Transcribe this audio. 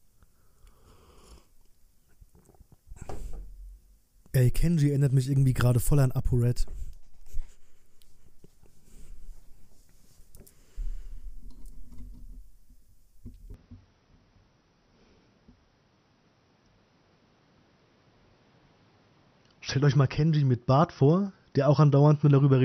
Kenji erinnert mich irgendwie gerade voll an ApoRed. Stellt euch mal Kenji mit Bart vor, der auch andauernd nur darüber